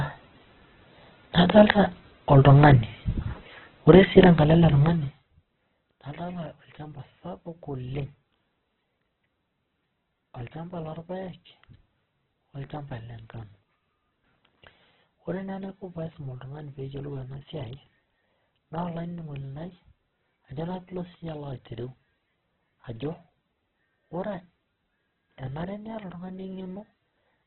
adolta oltungani ore si tenkalo eletungani adolta olchamba sapuk oleng olchamba lorpaek olchamba lenkano or na enaiko paisum oltungani peyiolou enasiai na olaininingoni lai ajo na sinyeyie pilo ayiolou enare niata oltungani engeno